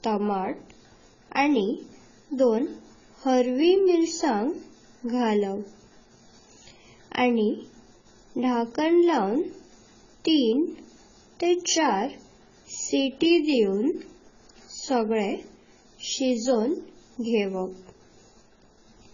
टामझ आनी दोन हरवी मिरसांग घालप। आनी ढकण लाउन तीन चार सोती दिउन सगले शिजों घ्येयेवप।